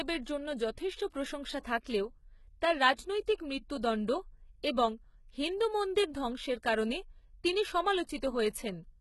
জন্য যথেষ্ট প্রশংসা থাকলেও, তার রাজনৈতিক মৃত্যুদণ্ড এবং হিন্দু মন্দির ধ্বংসের কারণে তিনি সমালোচিত হয়েছেন।